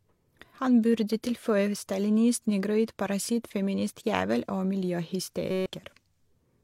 Han burde tilføye "stalinist", "negroid", "parasitt", "feministjævel" og "miljøhysteriker".